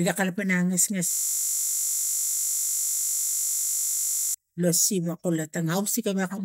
iga kalapang pana angasgasik lo siva kolo ausik gewek